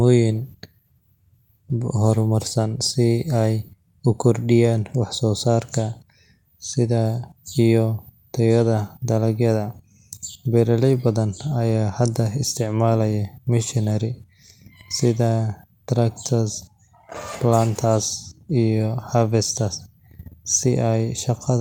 horumarsan si ay u kordhiyaan wax soo saarka iyo tayada dalagyada. Beeraley badan ayaa hadda isticmaala machinery sida tractors, planters, iyo harvesters si ay shaqada